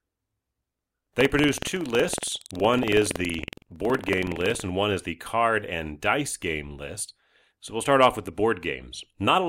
They produce two lists one is the board game list, and one is the card and dice game list. So we'll start off with the board games. Not a